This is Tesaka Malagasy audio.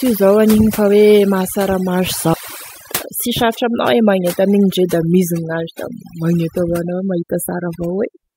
io zao aniny fa hoe e mahasara maso zao, da sy sarotry aminao e magnety igny na de mizy gn'andro da magnety avao anao da mahita sara avao anao